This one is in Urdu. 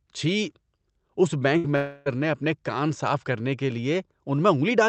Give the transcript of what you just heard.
چھی۔ اس بینک نے اپنے کان صاف کرنے کے لیے ان میں انگلی